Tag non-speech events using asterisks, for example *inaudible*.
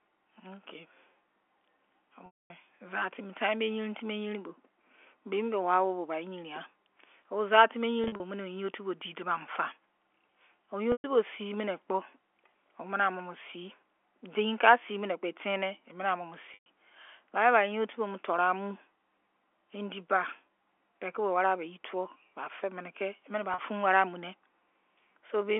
*unintelligible* omin zaufimni tume im bo bennbe bai wei yairn finni sem own awn bo bai fiti egenn gha ozantiini ayevin bo omini oydın otubo di dubonmufa oyein ofu bo sie mi nei kpo oniini amomo sei, dein see mini dein ka kpo etinec enimi amomo ser ofein ofubo nw foru-amy indi badekrivi bo wari a bo yei tuwo emi ba wari amunei so